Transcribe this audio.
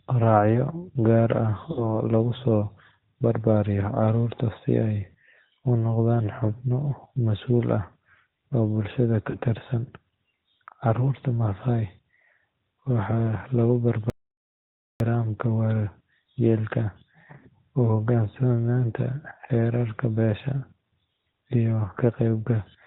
hab-raacyo gaar ah oo lagu soo barbaariyo carruurta si ay u noqdaan xubno masuul ah oo bulshada ka tirsan. Carruurta Maasai waxaa lagu barbaariyaa ixtiraamka waayeelka, u hoggaansanaanta xeerarka beesha iyo ka qayb